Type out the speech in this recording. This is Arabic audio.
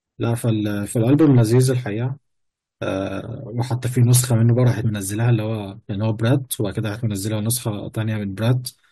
لا فال... فالألبوم لذيذ الحقيقة آه، وحتى في نسخة منه بقى راحت منزلها اللي هو يعني هو برات وبعد كده راحت منزلها نسخة تانية من برات